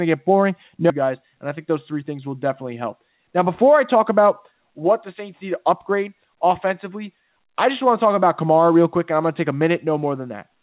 going to get boring. No, guys. And I think those three things will definitely help. Now, before I talk about what the Saints need to upgrade offensively. I just want to talk about Kamara real quick, and I'm going to take a minute, no more than that.